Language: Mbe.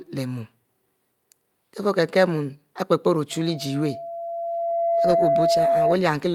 leh mua ofie yeh okiele mua ari piere-piere ochu ijie yu bic ko bie chic wu olun kie